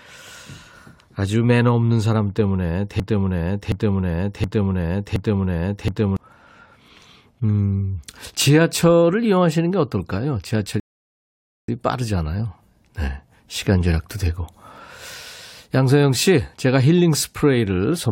아주 매너 없는 사람 때문에 대량 음, 지하철을 이용하시는 게 어떨까요? 지하철이 빠르잖아요. 네, 시간 절약도 되고. 양서영 씨, 제가 힐링 스프레이를